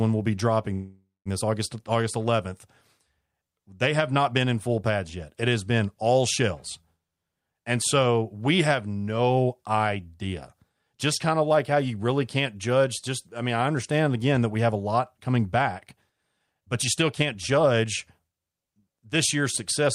when we'll be dropping this August August 11th. They have not been in full pads yet. It has been all shells. And so we have no idea. Just kind of like how you really can't judge just I mean I understand again that we have a lot coming back, but you still can't judge this year's success